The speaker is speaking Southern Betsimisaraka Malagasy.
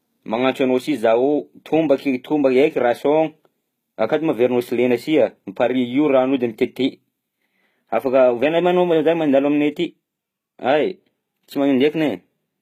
magnantso anao si zaho, tombaky tombaka eka raha saogno akato ma heverinao sy lena si a, mipare io rano io de mitete. Afaka oviana ma anao ma- zany mandalo aminay aty? Ay tsy magnino ndraiky ne